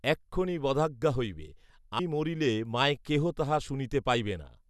এক্ষণই বধাজ্ঞা হইবে মরিলে মায় কেহ তাহ শুনিতে পাইবে না